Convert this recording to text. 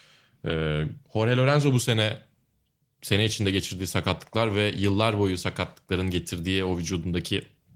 E, Jorge Lorenzo bu sene sene içinde geçirdiği sakatlıklar ve yıllar boyu sakatlıkların getirdiği o vücudundaki